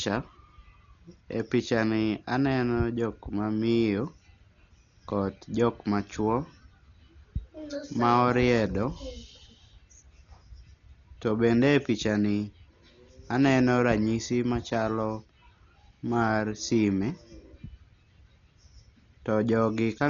E pichani aneno jok ma miyo, kod jok ma chwo ma oriedo. To bende e pichani aneno ranyisi machalo mar sime. To jogi ka